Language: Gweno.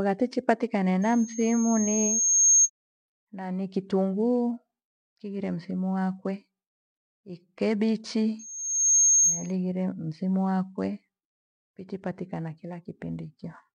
techipatikana ena msimu ni- na kitunguu kheghire msimu wakwee, iikebichi nailighire msimu wakwe ikipatikana kila kipindi ikyo.